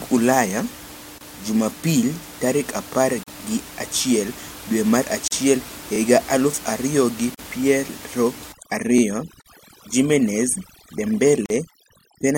Ulaya Jumapil tarik apar gi achiel dwe mar achiel higa aluf ariyo gi pier ariyo: Jimenez, Dembele, Fernandes,